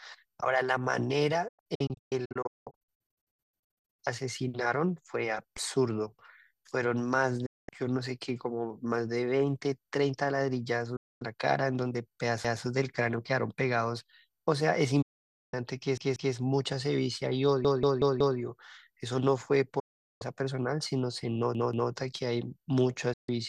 Ahora, la manera en que lo asesinaron fue absurdo. Fueron más yo no sé qué, como más de 20 30 ladrillazos la cara, en donde pedazos del cráneo quedaron pegados. O sea, es impresionante que es mucha sevicia y odio. Eso no fue por personal, sino se nota que hay mucha sevicia